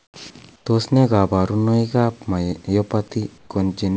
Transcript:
Tos ne kaborunoikab myopathy congenital?